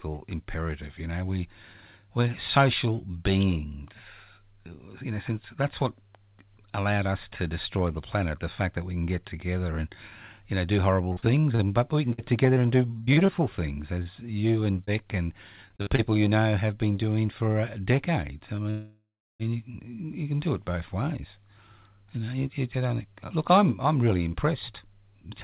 imperative. You know, we we're social beings. You know, since that's what allowed us to destroy the planet. The fact that we can get together and you know do horrible things, and but we can get together and do beautiful things, as you and Beck and the people you know have been doing for uh, decades. I mean, you, you, can do it both ways. You know, you, you don't look. I'm I'm really impressed it's